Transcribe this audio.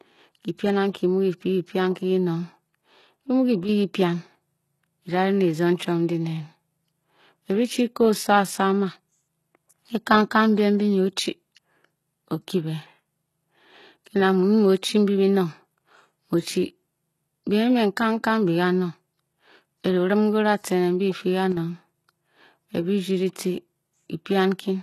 kyipian anki, ki muu ri-fii kyipian nki kinong ki muu kibě kyipian bi da ri ne kizong con’t chiom ndi nen be bi chi ko oso asama ke kangkang biem mbi nyi o-chi o-kye be, ke na nyi mu o-chi mbi binong mu o-chi, biem emen kangkang mbi kanong bot orim ke o-da tcen ne mbyi bi fii kanong be bi rdi ditce dyipian nkin,